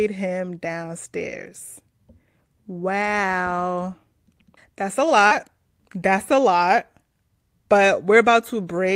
him downstairs. Wow. That's a lot. That's a lot. But we're about to break